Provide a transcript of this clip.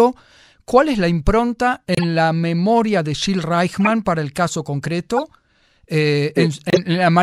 ¿Cuál es la impronta en la memoria de Jill Reichman para el caso concreto, eh, en, la